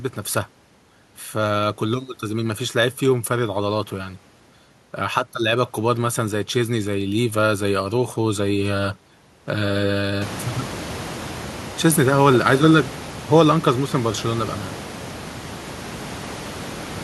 نفسها فكلهم ملتزمين ما فيش لعيب فيهم فارد عضلاته يعني آه، حتى اللعيبه الكبار مثلا زي تشيزني زي ليفا زي اروخو زي آه، تشيزني ده هو اللي عايز اقول لك هو اللي انقذ موسم برشلونه بامانه